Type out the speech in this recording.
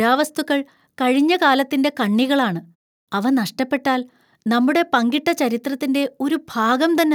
പുരാവസ്തുക്കൾ കഴിഞ്ഞ കാലത്തിന്‍റെ കണ്ണികളാണ്, അവ നഷ്ടപ്പെട്ടാല്‍, നമ്മുടെ പങ്കിട്ട ചരിത്രത്തിന്റെ ഒരു ഭാഗം തന്നെ